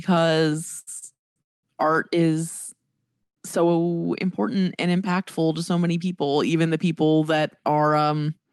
because art is so important and impactful to so many people, even the people that are um